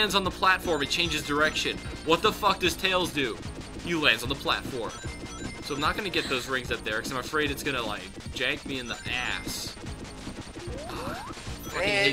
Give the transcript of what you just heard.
lands on the platform, it changes direction. What the fuck does tails do? You lands on the platform. So I'm not gonna get those rings up there because I'm afraid it's gonna like jank me in the ass. Ah, I hate